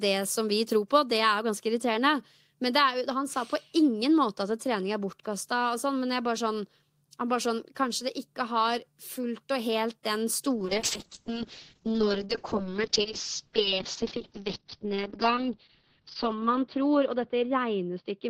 det som vi tror på? Det er jo ganske irriterende. Men jo, han sa på ingen måte at trening er bortkasta, sånn, men jeg bare sånn, han bare sånn Kanskje det ikke har fullt og helt den store effekten når det kommer til spesifikt vektnedgang som man tror. Og dette regnestykket